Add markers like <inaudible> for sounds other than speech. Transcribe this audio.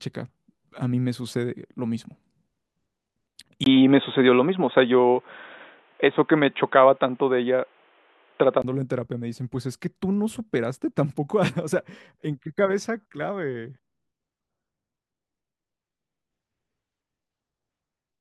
checa. A mí me sucede lo mismo. Y me sucedió lo mismo, o sea, yo, eso que me chocaba tanto de ella tratándolo en terapia, me dicen, pues es que tú no superaste tampoco, a- <laughs> o sea, ¿en qué cabeza clave?